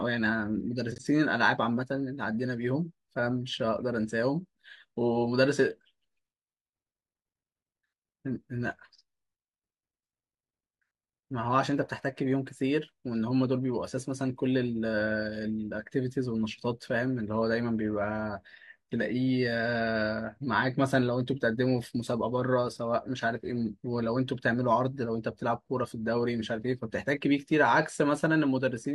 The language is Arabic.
قوي يعني أنا مدرسين الألعاب عامة اللي عدينا بيهم فمش هقدر أنساهم ومدرس لا، ما هو عشان انت بتحتك بيهم كتير وان هم دول بيبقوا اساس مثلا كل الاكتيفيتيز والنشاطات فاهم اللي هو دايما بيبقى تلاقيه آه، معاك مثلا لو انتوا بتقدموا في مسابقه بره سواء مش عارف ايه ولو انتوا بتعملوا عرض لو انت بتلعب كوره في الدوري مش عارف ايه فبتحتاج بيه كتير عكس مثلا المدرسين